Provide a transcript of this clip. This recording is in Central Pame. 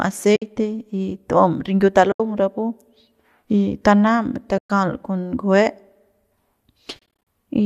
aceite y t'um rinyiu talung rapu y tanam takal con ngujue y